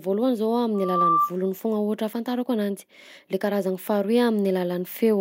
voalohany zao a amin'nu alalan'ny volona foagna ohatra ohatra ahafantarako ananjy, le karazan'ny faharoy a amin'ny alalan'ny feony,